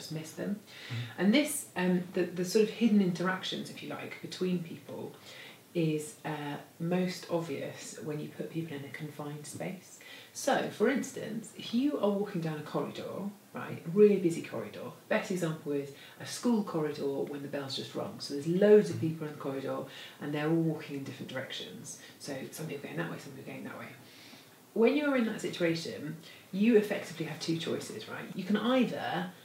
miss them. Mm-hmm. And this, um, the, the sort of hidden interactions, if you like, between people is uh, most obvious when you put people in a confined space. So, for instance, if you are walking down a corridor, right, a really busy corridor, best example is a school corridor when the bell's just rung. So there's loads of people in the corridor and they're all walking in different directions. So some people going that way, some people going that way. When you're in that situation, you effectively have two choices, right? You can either